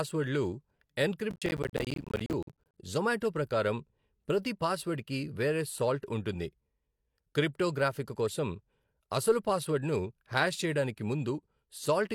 పాస్వర్డ్లు ఎన్క్రిప్ట్ చేయబడ్డాయి మరియు జొమాటో ప్రకారం, ప్రతి పాస్వర్డ్కి వేరే 'సాల్ట్' ఉంటుంది, క్రిప్టోగ్రాఫిక్ కోసం, అసలు పాస్వర్డ్ను హ్యాష్ చేయడానికి ముందు సాల్టింగ్